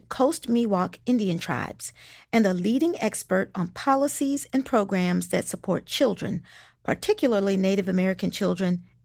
Coast Miwok Indian tribes and a leading expert on policies and programs that support children particularly Native American children